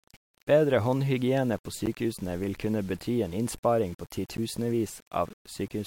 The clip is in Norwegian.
Bedre håndhygiene på sykehusene vil kunne bety en innsparing på titusenvis av